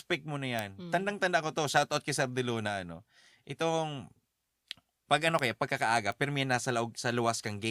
expect mo na yan. Mm. Tandang-tanda ko to, shoutout kay Sir Deluna, ano. Itong, pag ano kaya, pagkakaaga, pero may nasa laog, sa luwas kang